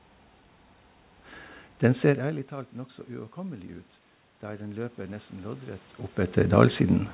Den ser ærlig talt nokså uoverkommelig ut, der den løper nesten loddrett oppetter dalsiden.